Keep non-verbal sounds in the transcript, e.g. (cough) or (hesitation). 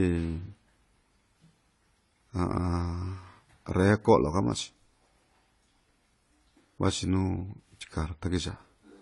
(hesitation) raya ko'lo ka'an maa‑chi vachi nuu ityi karu ta kicha